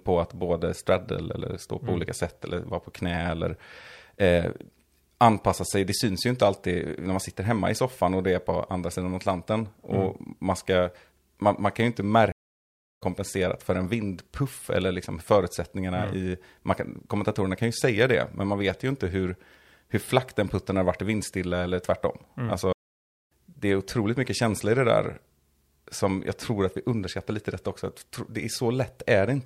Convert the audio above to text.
på att både straddle eller stå på mm. olika sätt eller vara på knä eller eh, anpassa sig. Det syns ju inte alltid när man sitter hemma i soffan och det är på andra sidan Atlanten. Mm. Och man ska man, man, kan ju inte märka kompenserat för en vindpuff eller liksom förutsättningarna mm. i... Kan, kommentatorerna kan ju säga det, men man vet ju inte hur, hur flack den putten har varit i vindstilla eller tvärtom. Mm. Alltså, det är otroligt mycket känsla i det där som jag tror att vi underskattar lite detta också. det är så lätt är det inte